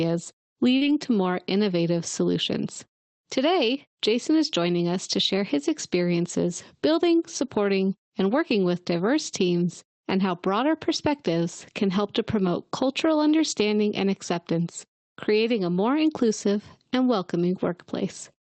ideas, leading to more innovative solutions. Today, Jason is joining us to share his experiences building, supporting, and working with diverse teams, and how broader perspectives can help to promote cultural understanding and acceptance, creating a more inclusive and welcoming workplace.